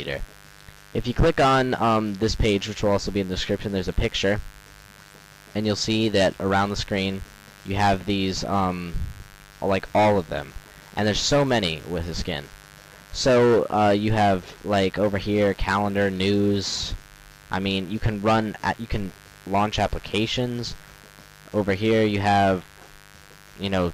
If you click on um, this page, which will also be in the description, there's a picture, and you'll see that around the screen you have these, um, like all of them, and there's so many with the skin. So uh, you have like over here calendar, news. I mean, you can run, at, you can launch applications. Over here you have, you know,